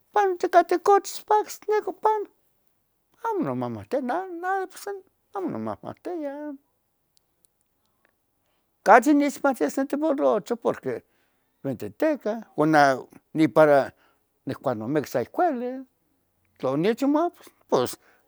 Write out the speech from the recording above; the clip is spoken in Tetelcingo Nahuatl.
can pa ticochis tleco pano amo nimomohtia nada, nada pos amo nimohmotia, cachi nipahtia san tiborrochoh porque uintiticah, una ni para nih cuando miquis aih cuali, tla onechonma pos